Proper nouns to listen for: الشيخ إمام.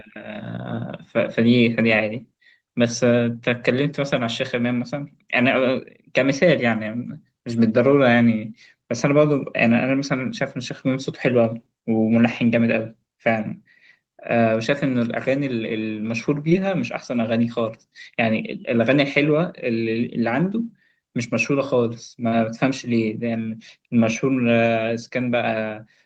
آه، ف- فدي فدي عادي بس آه، أنت اتكلمت مثلا على الشيخ إمام مثلا يعني أنا آه، كمثال يعني مش بالضرورة يعني بس أنا برضه أنا أنا مثلا شايف إن الشيخ إمام صوته حلو أوي وملحن جامد أوي فعلا آه، وشايف إن الأغاني ال- المشهور بيها مش أحسن أغاني خالص يعني ال- الأغاني الحلوة اللي, اللي عنده مش مشهورة خالص ما بتفهمش ليه لأن المشهور آه، إذا كان بقى